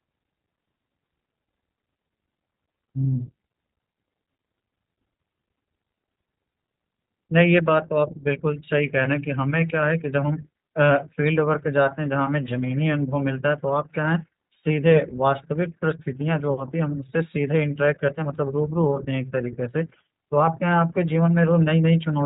हम्म। नहीं ये बात तो आप बिल्कुल सही कह रहे हैं कि हमें क्या है कि जब हम फील्ड वर्क जाते हैं जहाँ हमें जमीनी अनुभव मिलता है तो आप क्या है सीधे वास्तविक परिस्थितियां जो होती है हम उससे सीधे इंटरेक्ट करते हैं मतलब रूबरू होते हैं एक तरीके से तो आप क्या है आपके जीवन में रोज नई नई